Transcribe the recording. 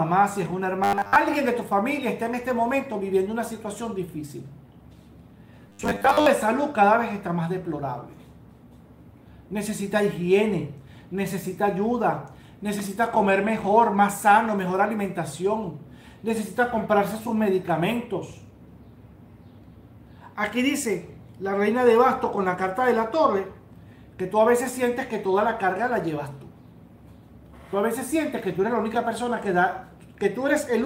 mamá, si es una hermana, alguien de tu familia está en este momento viviendo una situación difícil. Su estado de salud cada vez está más deplorable. Necesita higiene, necesita ayuda, necesita comer mejor, más sano, mejor alimentación, necesita comprarse sus medicamentos Aquí dice la reina de basto con la carta de la torre, que tú a veces sientes que toda la carga la llevas tú. Tú a veces sientes que tú eres la única persona que da, que tú eres el